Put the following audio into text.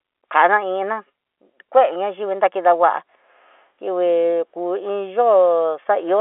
kada iná kue ña yu kidauá, kingui kú iin yo'ó, xain